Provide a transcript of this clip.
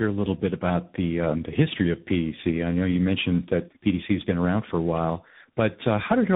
a little bit about the um, the history of PDC. I know you mentioned that PDC has been around for a while, but uh, how did it